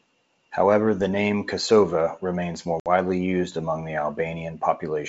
However, the name "Kosova" remains more widely used among the Albanian population.